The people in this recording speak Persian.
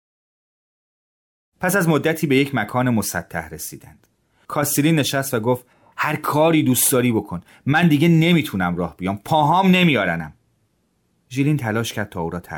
اشتباه کند پس از مدتی به یک مکان مسطح رسیدند کاسیلین نشست و گفت هر کاری دوست داری بکن من دیگه نمیتونم راه بیام پاهام نمیارنم ژیلین تلاش کرد تا او را